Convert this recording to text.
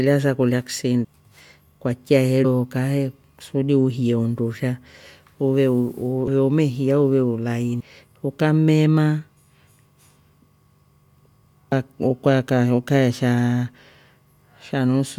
silya sakulya ksinde kwachiya he dooka he ksudi uhiye undusha uve- uve umehiya uve ulaini ukamme maa uka kaa ukaeshaa nusu